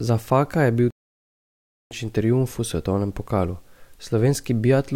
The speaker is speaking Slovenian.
Za Faka je bil posamični triumf v svetovnem pokalu, slovenski biatlon